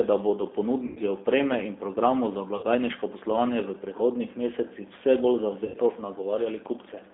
da bodo ponudniki opreme in programov za blagajniško poslovanje v prihodnjih mesecih vse bolj zavzeto nagovarjali kupce.